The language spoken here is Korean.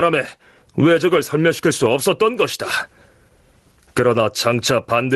바람에 왜적을 설명시킬 수 없었던 것이다. 그러나 장차 반드시